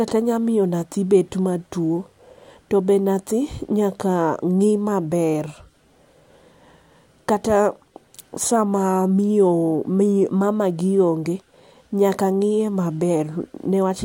kata nya miyo nyathi bet ma tuo to be nyathi nyaka ng'i ma ber ma kata saa ma miyo mama gi onge nyathi nyaka ng'i ma ber .Ne wach